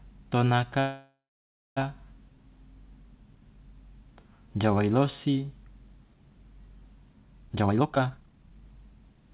tonaka ja wailosi, ja wailoka